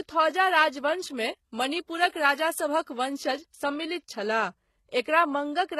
निड़्गथौजा राजवंशमे मणिपुरक राजासभक वंशज सम्मिलित छलाह, एकरा मंगग